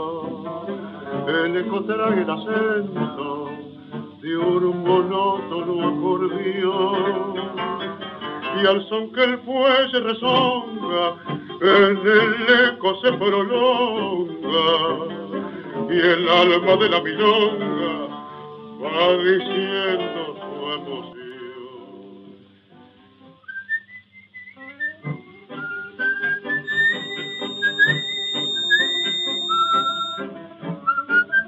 el eco trae el acento de un monótono acordeón. Y al son que el fuelle resonga, en el eco se prolonga, y el alma de la milonga va diciendo